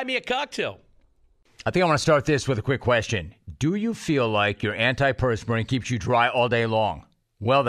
me a cocktail. I think I want to start this with a quick question. Do you feel like your antiperspirant keeps you dry all day long? Well,